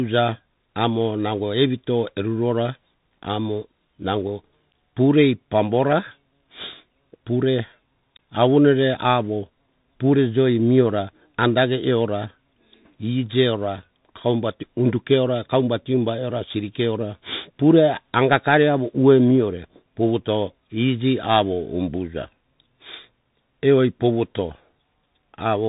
iuja amo nango evito rurora amo nango purei pambora pure awo norea awo pure joi miora undami eora iji eora kaumbati undu keora kaumbati umabae eora siri keora pure angatari awo uwe miore puvuto iji awo umbuja euwe puvuto awo